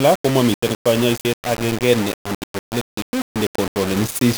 kila komamiten konyoiset agenge ne antiepileptic ne controleni